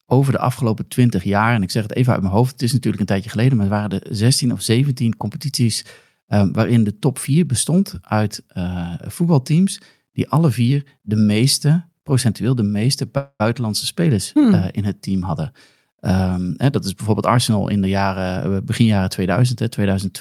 over de afgelopen twintig jaar, en ik zeg het even uit mijn hoofd, het is natuurlijk een tijdje geleden, maar er waren er 16 of 17 competities ehm, waarin de top 4 bestond uit eh, voetbalteams die alle vier de meeste, procentueel de meeste buitenlandse spelers hmm. in het team hadden. Ehm, hè, dat is bijvoorbeeld Arsenal in de jaren, eh, begin jaren 2000, hè, 2002